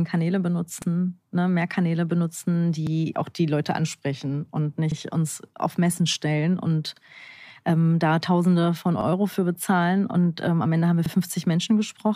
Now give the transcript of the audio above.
Kanäle benutzen, ne? mehr Kanäle benutzen, die auch die Leute ansprechen und nicht uns auf Messen stellen und ähm, da Tausende von Euro für bezahlen. Und ähm, am Ende haben wir 50 Menschen gesprochen.